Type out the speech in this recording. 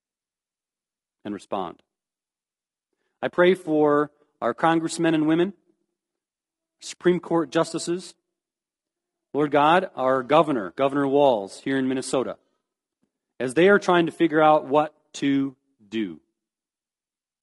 and respond. I pray for our congressmen and women, Supreme Court justices, Lord God, our governor, Governor Walz here in Minnesota as they are trying to figure out what to do.